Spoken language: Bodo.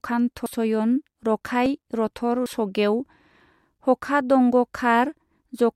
मखानथसयन रखाइ-रथर सगेव हखादंगखार